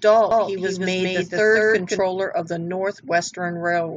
adult, he was made the third Controller of the North Western Railway.